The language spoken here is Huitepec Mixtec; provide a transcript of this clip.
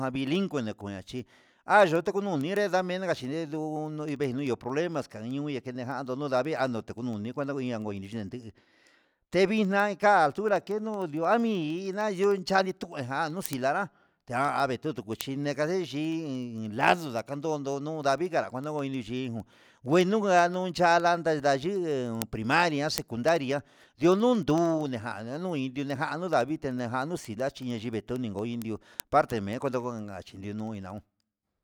ha bilingue nachiona chí ayuu notikununre ndeni ndan meni kachini nduu veyux problema kanixyuu venijan ndodo ndavii jando kununi kuenda kuu yuu tenguixki kunina, anka altura keno ndua ami'ina ñiyavi itunija xilanra ta ave tuu tukuchí ndekane yiin lando nakandono undavika kuenta njoni xhiun ngueno nguu chanda ndayuu primaria secundaria yanuu tuna'a ndananui nija nuu davii anuxila nikanintoni nguoi indio parte me'en kuenda nguon china jun.